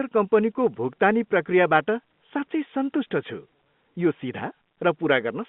कम्पनीको भुक्तानी प्रक्रियाबाट साँच्चै सन्तुष्ट छु। यो सिधा र पुरा गर्न